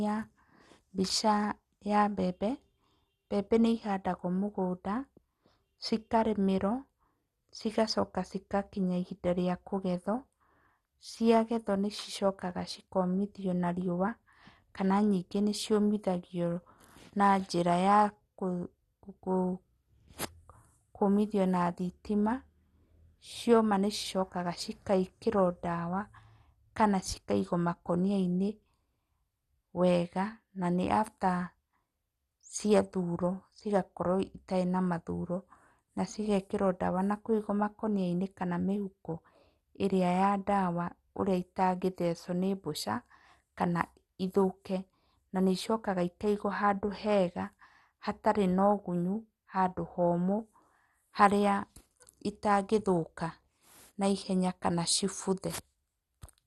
mbica ya mbembe, mbembe nĩ ihandagwo mũgũnda, cikarĩmĩrwo, cigacoka cigakinya ihinda rĩa kũgethwo. Ciagethwo nĩ cicokaga cikomithio na riũa, kana nyingĩ nĩ ciũmithagio na njĩra ya kũmithio na thitima, cioma nĩ cicokaga cigekĩrwo ndawa, kana cikaigwo makũnia-inĩ wega na nĩ after ciathurwo cigakorwo citarĩ na mathuro, na cigekĩrwo ndawa na kũigwo makũnia-inĩ kana mĩhuko ĩrĩa ya ndawa, ũrĩa itangĩthecwo nĩ mbũca kana ithũke. Na nĩ icokaga ikaigwo handũ hega, hatarĩ na ũgunyu, handũ homũ harĩa itangĩthũka na ihenya kana cibuthe.